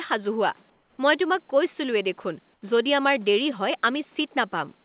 সাজু হোৱা! মই তোমাক কৈছিলোঁৱেই দেখোন যদি আমাৰ দেৰী হয় আমি ছীট নাপাম।